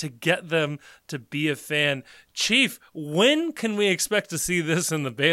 get them to be a fan. Chief, when can we expect to see this in the